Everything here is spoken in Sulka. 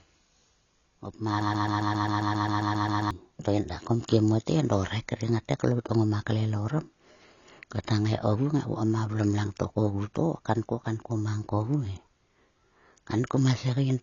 hop marot To enda a komkie mote, o rhek ngate klout ko ngoma klel orom. Ko ta ngai kogu kngai kvokom a vlom langto kogu to. Kanko kanko mang kogu kanko ma segein